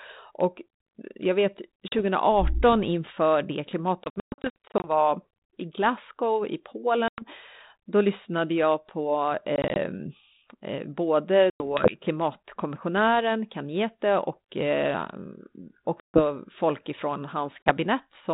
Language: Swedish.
och jag vet 2018 inför det klimattoppmötet som var i Glasgow i Polen, då lyssnade jag på eh, Eh, både klimatkommissionären Kanjete och eh, också folk ifrån hans kabinett som